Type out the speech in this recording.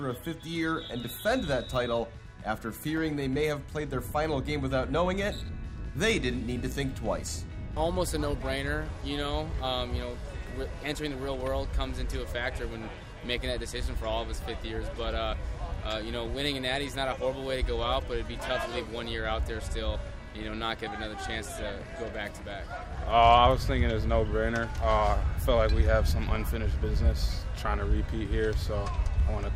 a fifth year and defend that title after fearing they may have played their final game without knowing it, they didn't need to think twice almost a no-brainer. You know, um, you know, entering the real world comes into a factor when making that decision for all of us fifth years. But uh, uh, you know, winning a natty is not a horrible way to go out, but it'd be tough to leave one year out there still. You know, not give another chance to go back to back. Uh, I was thinking it's no-brainer. Uh, I feel like we have some unfinished business trying to repeat here, so I want to